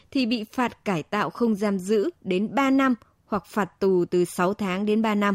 thì bị phạt cải tạo không giam giữ đến 3 năm hoặc phạt tù từ 6 tháng đến 3 năm.